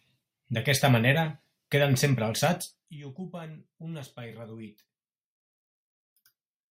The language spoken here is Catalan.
D'aquesta manera, queden sempre alçats i ocupen un espai reduït.